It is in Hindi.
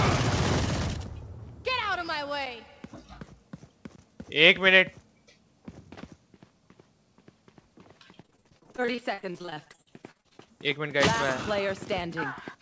एक मिनट 30 seconds left. एक मिनट गाइस मैं player standing.